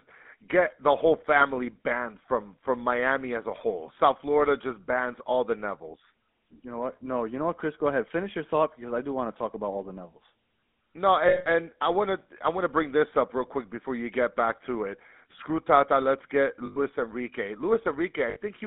get the whole family banned from from Miami as a whole. South Florida just bans all the Nevilles. You know what? No, you know what, Chris? Go ahead, finish your thought because I do want to talk about all the Nevilles. No, and and I want to I want to bring this up real quick before you get back to it. Screw Tata. Let's get Luis Enrique. Luis Enrique. I think he